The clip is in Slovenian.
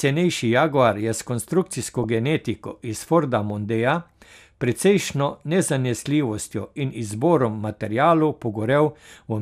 Najcenejši jaguar je s konstrukcijsko genetiko iz forda mondea, precejšnjo nezanesljivostjo in izborom materialov pogorel v